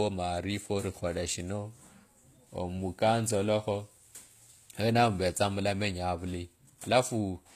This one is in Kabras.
amarifa ori khola shino, omucounsolakho wenao muvetsanga mulamenyanga vulai, alafu